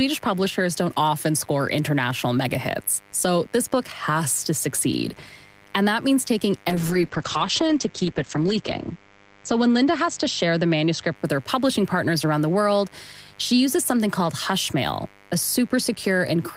Swedish publishers don't often score international mega hits. So this book has to succeed. And that means taking every precaution to keep it from leaking. So when Linda has to share the manuscript with her publishing partners around the world, she uses something called Hushmail, a super secure encrypted